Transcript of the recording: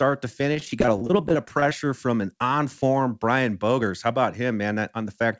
start to finish. he got a little bit of pressure from an on form Brian Bogers. How about him, man? That on the factory